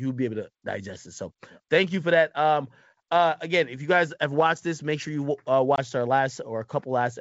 be able to digest it so thank you for that um uh, again, if you guys have watched this, make sure you uh, watched our last or a couple last